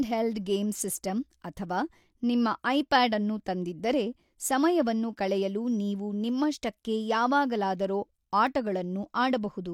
Held game system ಅಥವಾ ನಿಮ್ಮ iPad ಅನ್ನು ತಂದಿದ್ದರೆ, ಸಮಯವನ್ನು ಕಳೆಯಲು ನೀವು ನಿಮ್ಮಷ್ಟಕ್ಕೇ ಯಾವಾಗಲಾದರೊ ಆಟಗಳನ್ನು ಆಡಬಹುದು.